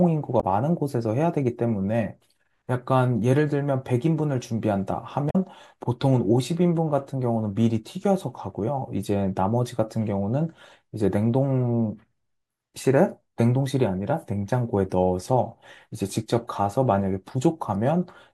유동인구가 많은 곳에서 해야 되기 때문에 약간 예를 들면 100인분을 준비한다 하면 보통은 50인분 같은 경우는 미리 튀겨서 가고요. 이제 나머지 같은 경우는 이제 냉동 실에 냉동실이 아니라 냉장고에 넣어서 이제 직접 가서 만약에 부족하면